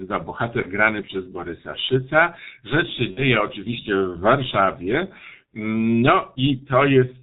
nazywa bohater grany przez Borysa Szyca. Rzecz się dzieje oczywiście w Warszawie. Mm, no i to jest.